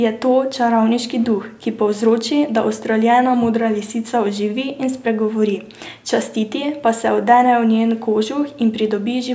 je to čarovniški duh, ki povzroči, da ustreljena modra lisica oživi in spregovori, častiti pa se odene v njen kožuh in pridobi